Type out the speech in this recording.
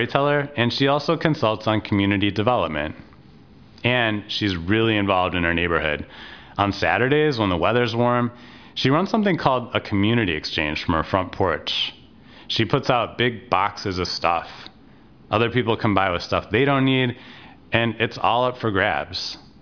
storyteller, and she also consults on community development. And she's really involved in her neighborhood. On Saturdays, when the weather's warm, she runs something called a community exchange from her front porch. She puts out big boxes of stuff. Other people come by with stuff they don't need, and it's all up for grabs.